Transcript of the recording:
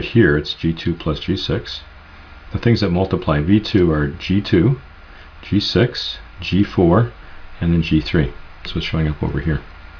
here, it's g2 plus g6. The things that multiply v2 are g2, g6, g4, and then g3. So it's showing up over here.